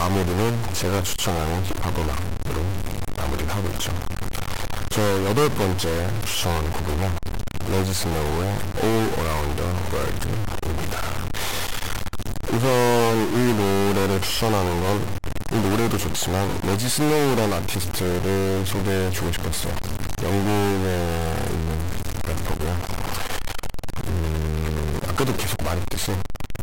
마무리는 제가 추천하는 힙합 음악으로 마무리를 하고 있죠. 저의 여덟 번째 추천곡은요. 레지스노우의 All Around the World입니다. 우선 이 노래를 추천하는 건 이 노래도 좋지만 레지스노우란 아티스트를 소개해주고 싶었어요. 영국에 있는 래퍼고요. 음, 아까도 계속 말했듯이